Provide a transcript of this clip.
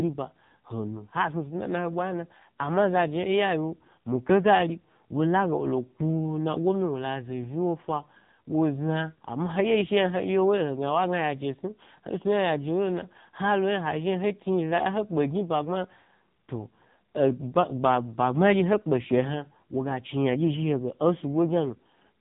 wori ba he nu, ha snu snu nana he ɓwa yna na, amma zade in ya yiwu makhe gari wo laga wole ku nago myi wola za zhi wo fa wo zna ama he dye he shi’o yna yna he ɗye wo ye he gna wo gna yase sni, he sni yna yaje lo na halo yna ha zhi eyna he dni za he kpe gni ba gbna, to, e gba ba gbne eɗye he kpe shilo he yna woga chni yna ɗyi shi he ge, esa ga gyna no